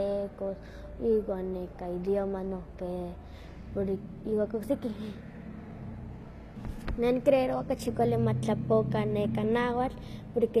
zapotecos, iwan neka idioma nohki por iwa ke oksiki. Ne nicreeroba kachi kuali matitlapowaka nehuatl porque